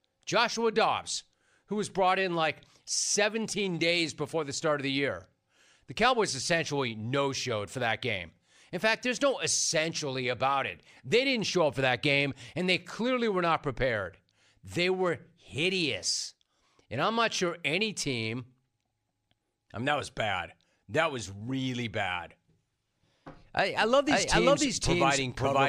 Joshua Dobbs, who was brought in like 17 days before the start of the year. The Cowboys essentially no showed for that game. In fact, there's no essentially about it. They didn't show up for that game, and they clearly were not prepared. They were hideous. And I'm not sure any team, I mean, that was bad. That was really bad. I, I love these teams providing cover